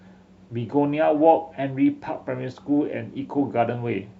Begonia Walk Henry Park Primary School and Eco Garden Way